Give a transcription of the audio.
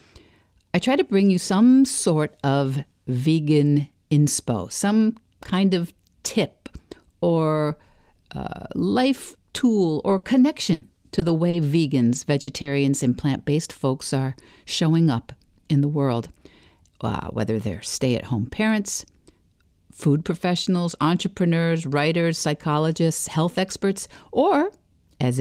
I try to bring you some sort of vegan inspo, some kind of tip or uh, life tool or connection to the way vegans, vegetarians, and plant based folks are showing up in the world, uh, whether they're stay at home parents food professionals, entrepreneurs, writers, psychologists, health experts, or, as